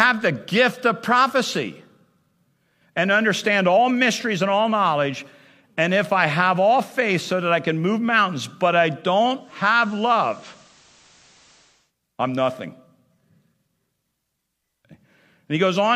have the gift of prophecy and understand all mysteries and all knowledge, and if I have all faith so that I can move mountains, but I don't have love, I'm nothing. And he goes on